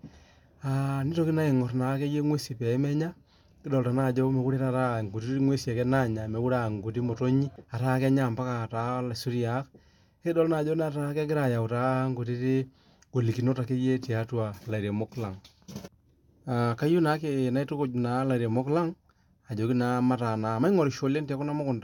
ingwesin meekure ake aa imotonyi ake. kaitukuj ake ilairemok peingorisho toomukuntani